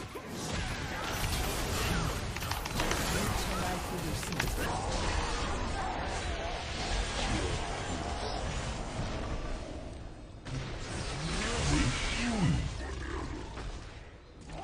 没视野呀